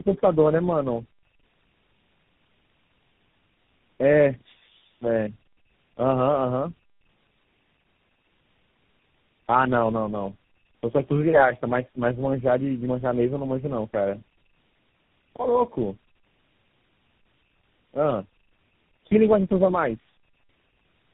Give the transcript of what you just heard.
computador, né, mano? É. É. Aham, aham. Ah, não, não, não. Eu sou entusiasta, mas, mas manjar de, de manjar mesmo eu não manjo, não, cara. Ô, louco. Ah, que linguagem tu usa mais?